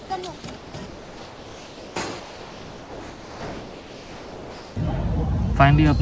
finally अपनी